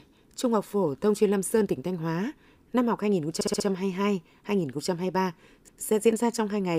Trung học phổ thông chuyên Lâm Sơn tỉnh Thanh Hóa năm học 2022-2023 sẽ diễn ra trong 2 ngày,